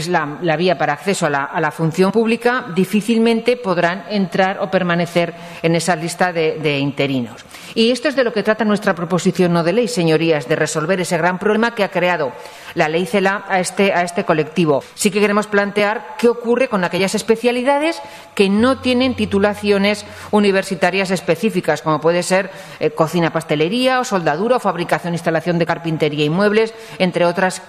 es la, vía para acceso a la, función pública, difícilmente podrán entrar o permanecer en esa lista de, interinos. Y esto es de lo que trata nuestra proposición no de ley, señorías, de resolver ese gran problema que ha creado la ley CELA este, a este, colectivo. Sí que queremos plantear qué ocurre con aquellas especialidades que no tienen titulaciones universitarias específicas, como puede ser eh, cocina, pastelería o soldadura o fabricación, instalación de carpintería y muebles, entre otras.